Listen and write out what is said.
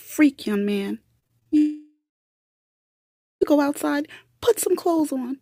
freak, young man. go outside, put some clothes on